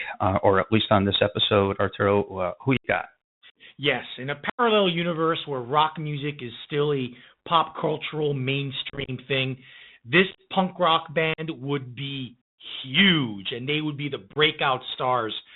uh, or at least on this episode, Arturo, uh, who you got? Yes, in a parallel universe where rock music is still a pop cultural mainstream thing, this punk rock band would be huge and they would be the breakout stars